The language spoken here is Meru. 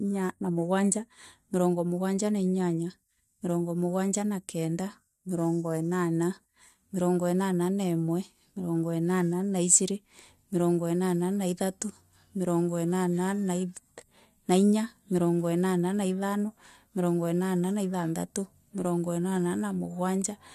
mirongo